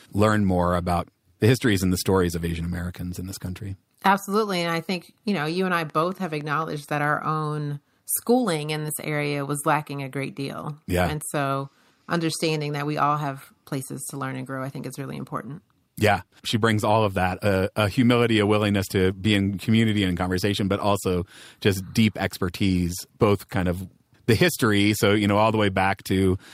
learn more about the histories and the stories of asian americans in this country absolutely and i think you know you and i both have acknowledged that our own schooling in this area was lacking a great deal yeah and so understanding that we all have places to learn and grow, I think is really important. Yeah, she brings all of that a, uh, a, humility, a willingness to be in community and in conversation, but also just deep expertise, both kind of the history. So, you know, all the way back to